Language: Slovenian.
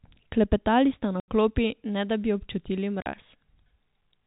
Klepetali sta na klopi, ne da bi občutili mraz.